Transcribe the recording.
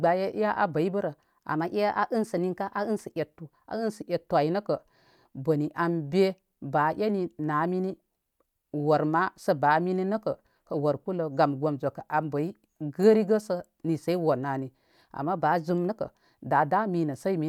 gbəye e a bəw bərə ama ce a əcə ninkə a ənsə ettu. A ənsə ettu ay nə kə boni an be ba ene na mini wər ma sə ba mini nəkə wər ma sə ba mini əkə war kulə gam gom zokə an bəy gərigə sə nisə i wər nə ani ama ba zum nəkə da dami nə sey